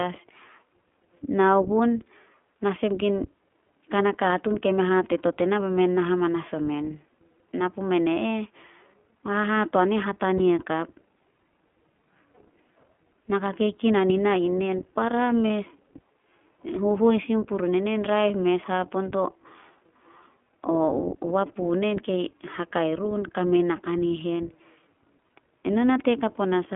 Nao gun, na sep kana katuun keme hatetot ena bemen na hamanas omen. Na pumen e eh, o hahatoan i hatania hakap. Naka kei kinan ina para mes. Hohois sin purun enen raeh mes. Hapoon to wapu nen kei hakai run, kame na kanihen. Eno nate kap onah saha